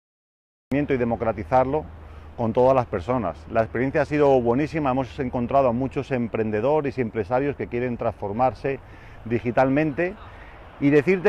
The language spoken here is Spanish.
conocimiento y democratizarlo con todas las personas. La experiencia ha sido buenísima, hemos encontrado a muchos emprendedores y empresarios que quieren transformarse digitalmente y decirte